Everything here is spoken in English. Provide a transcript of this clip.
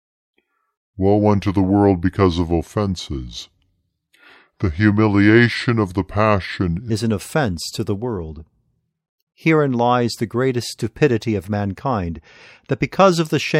Woe unto the world because of offences. The humiliation of the passion is an offence to the world. Herein lies the greatest stupidity of mankind, that because of the shame